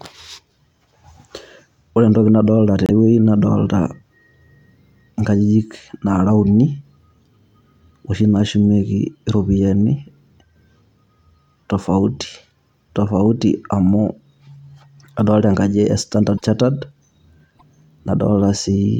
Ore entoki nadolta tenewei, nadolta inkajijik nara uni, oshi nashumieki iropiyiani, tofauti tofauti amu adolta enkaji e Standard Chattered, nadolta si